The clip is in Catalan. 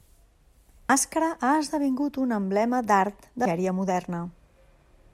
màscara ha esdevingut un emblema d'art Nigèria moderna.